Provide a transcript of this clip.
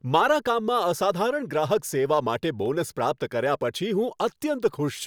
મારા કામમાં અસાધારણ ગ્રાહક સેવા માટે બોનસ પ્રાપ્ત કર્યા પછી હું અત્યંત ખુશ